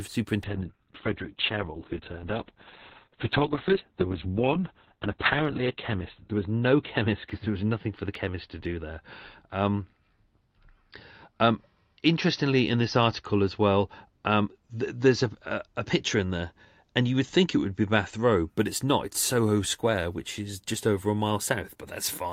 Superintendent Frederick Cherrill who turned up. Photographers, there was one, and apparently a chemist. There was no chemist because there was nothing for the chemist to do there. Um, um, interestingly, in this article as well, um, th- there's a, a, a, picture in there, and you would think it would be Bath Row, but it's not. It's Soho Square, which is just over a mile south, but that's